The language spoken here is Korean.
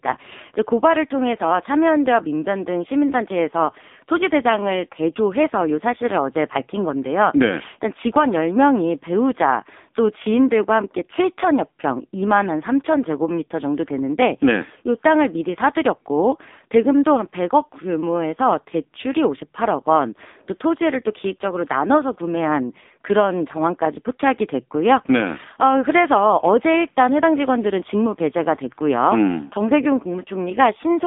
이제 고발을 통해서 참여연대와 민변 등 시민단체에서 토지 대장을 대조해서 요 사실을 어제 밝힌 건데요. 네. 일단 직원 10명이 배우자 또 지인들과 함께 7천여 평, 2만 한 3천 제곱미터 정도 되는데 네. 요 땅을 미리 사들였고 있고 대금도 한 100억 규모에서 대출이 58억 원, 또 토지를 또 기획적으로 나눠서 구매한 그런 정황까지 포착이 됐고요. 네. 어, 그래서 어제 일단 해당 직원들은 직무 배제가 됐고요. 음. 정세균 국무총리가 신속한